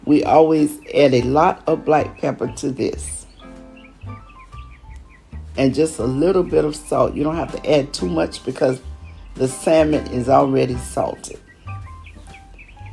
We always add a lot of black pepper to this. And just a little bit of salt. You don't have to add too much because the salmon is already salted.